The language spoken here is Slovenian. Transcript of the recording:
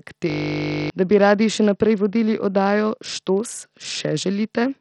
da bi radi še naprej vodili oddajo Štos, še želite?